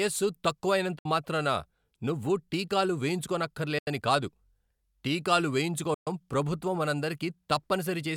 వయస్సు తక్కువైనంత మాత్రాన నువ్వు టీకాలు వేయించుకోనక్కరలేదని కాదు. టీకాలు వేయించుకోవడం ప్రభుత్వం మనందరికీ తప్పనిసరి